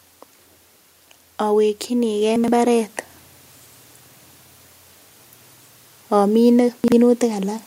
awekyinigee mbaret amine minutik alak